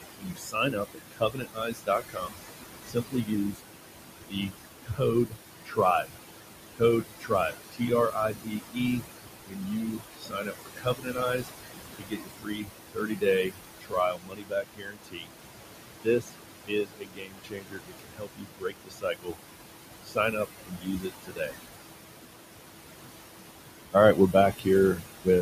when you sign up at covenanteyes.com. Simply use the code tribe. Code tribe, T R I B E, when you sign up for Covenant Eyes to get your free 30 day trial money back guarantee. This is a game changer. It can help you break the cycle. Sign up and use it today. All right, we're back here with